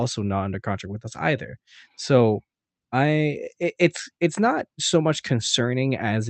also not under contract with us either. So I it, it's it's not so much concerning as